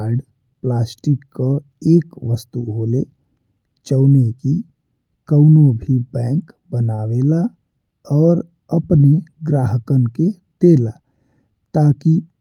card plastic का एक वस्तु होला जौने कि कऊनों भी बैंक बनावेला और अपने ग्राहकन के देला ताकि